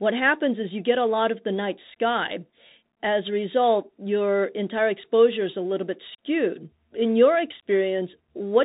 what happens is you get a lot of the night sky. As a result, your entire exposure is a little bit skewed in your experience, what